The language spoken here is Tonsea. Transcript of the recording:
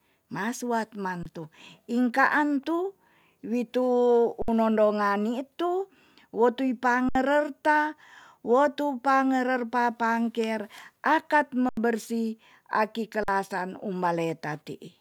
ma suat mantu. ingka an tu witu unondo ngani tu wo tiu pangerer ta wo to pangerer papangker akat mo bersi aki kelasan um bale ta ti'i.